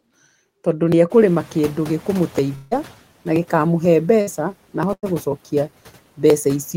tondũ nĩ ekũrĩma kĩndũ gĩkũmũteithia na gĩkamũhee mbeca na ahote gũcokia mbeca icio.